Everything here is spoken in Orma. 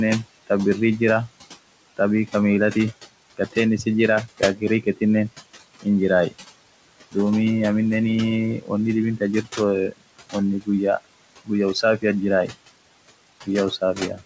thab birri jira thab kamilathi kaa tenisithi jiraa kaaa akaaa rikethinen hinjira dhub aminenii wonii dhibii taa jirthu wonni guyya guyaa usafiathi jirai guyya usafia